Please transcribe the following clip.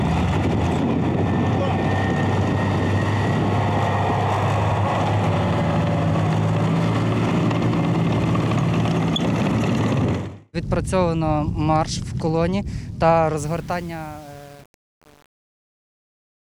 Відпрацьовано марш в колоні та розгортання е, е, е, бойових